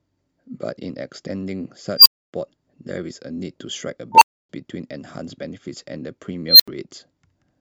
but in extending such support there is A need to strike A between enhanced benefits and the premium rates